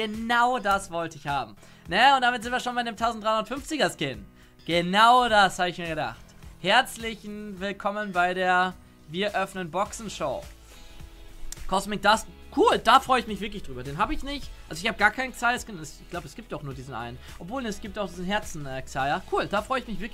Genau das wollte ich haben. Ne, und damit sind wir schon bei einem 1350er-Skin. Genau das habe ich mir gedacht. Herzlichen Willkommen bei der Wir öffnen Boxen-Show. Cosmic Dust, cool, da freue ich mich wirklich drüber. Den habe ich nicht. Also ich habe gar keinen Xayah-Skin. Ich glaube, es gibt auch nur diesen einen. Obwohl, es gibt auch diesen Herzen-Xayah. Äh, cool, da freue ich mich wirklich